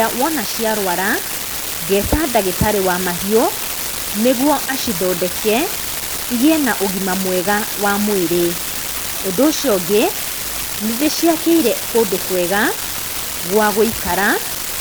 wona ciarwara, ngeta ndagĩtarĩ wa mahiũ, nĩguo acithondeke igiĩ na ũgima mwega wa mwĩrĩ. Ũndũ ũcio ũngĩ, nĩ ndĩciakĩire kũndũ kwega gwa gũikara,